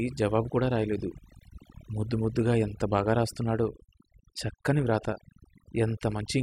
జవాబు కూడా రాయలేదు ముద్దు ముద్దుగా ఎంత బాగా రాస్తున్నాడో చక్కని వ్రాత ఎంత మంచి